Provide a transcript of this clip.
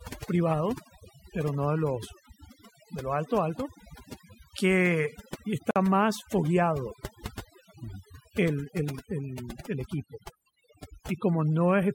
privado, pero no de los, de los altos altos, que está más fogueado el, equipo. Y como no es el